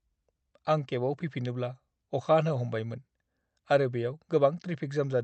आं केबआव फैफिनोब्ला, अखा हानो हमबायमोन आरो बेयाव गोबां ट्रेफिक जाम